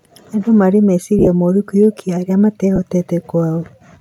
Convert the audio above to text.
Andũ marĩ meciiria moru kũiyũkia arĩa matehotete kwao